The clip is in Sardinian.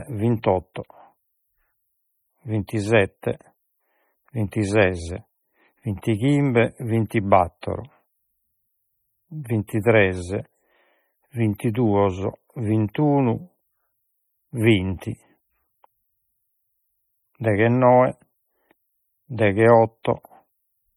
vintotto vintisette vintises vintichimbe vintibattor vintitres vintiduos vintunu vinti deghennoe degheotto